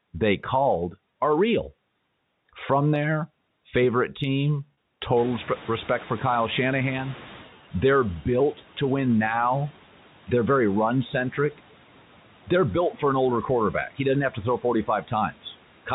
they called are real. From there, favorite team, total respect for Kyle Shanahan. They're built to win now. They're very run centric. They're built for an older quarterback. He doesn't have to throw 45 times.